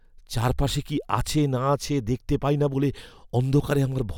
চারপাশে কি আছে না আছে দেখতে পাই না বলে অন্ধকারে আমার